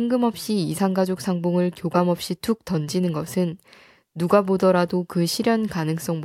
뜬금없이 이산가족 상봉을 교감 없이 툭 던지는 것은 누가 보더라도 그 실현 가능성보다는